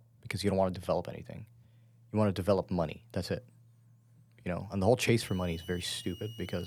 because you don't want to develop anything. You want to develop money. That's it. You know, and the whole chase for money is very stupid because